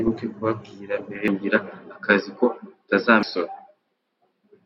uzibuke kubabwira mbere gutangira akazi ko utazamesa amakariso.